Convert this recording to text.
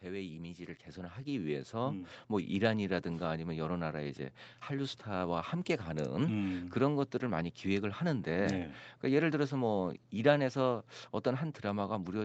대외 이미지를 개선하기 위해서 음. 뭐 이란이라든가 아니면 여러 나라의 이제 한류 스타와 함께 가는 음. 그런 것들을 많이 기획을 하는데 네. 그러니까 예를 들어서 뭐 이란에서 어떤 한 드라마가 무려